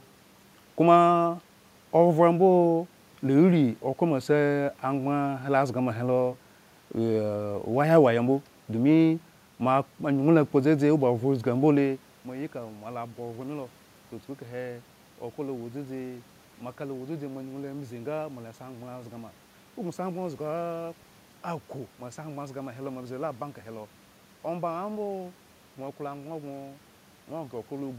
koma ovhro ambo la rii okhro mo siamgbaŋ helzga mahelo waya waya mbo, domi mo a zga ma helo ah. waya waya mbo, domi mo a kpo anyuŋ lo akpo dzdzi o ba ovahro zgi ambo le, mo ayi kama la abhga ovro milo toh. chkukahe okhro lowo dzudzi, mo aka lo wo. Dzudzi mo. ogŋ klo amgbaŋ gŋo ŋwo ghre okhro logu